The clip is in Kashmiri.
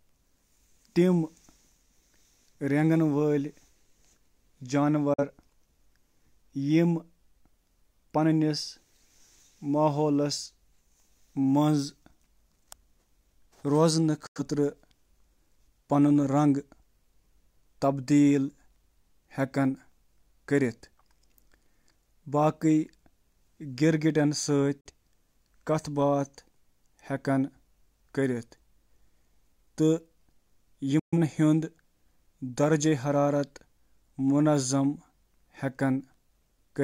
رینگنہٕ یِنہٕ وٲلۍ جانور یِم پنٕنۍ ژمہِ ہُنٛد رنگ بدلٲوِتھ ہٮ۪کَن: رہائش گاہ چیملین چھ افریقہ کیٛن روٗدٕ جنگلن تہٕ ریگستانن منٛز روزان۔